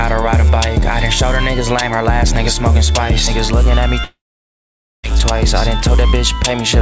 how to ride a bike. I done showed her niggas lame, her last nigga smoking spice. Niggas looking at me bank twice. I done told that bitch, pay me shit,